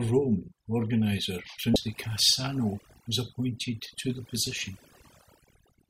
Rome organizer, Prince Di Cassano was appointed to the position.